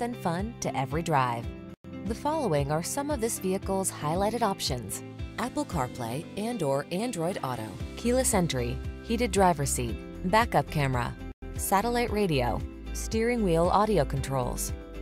and fun to every drive. The following are some of this vehicle's highlighted options. Apple CarPlay and or Android Auto, keyless entry, heated driver seat, backup camera, satellite radio, steering wheel audio controls,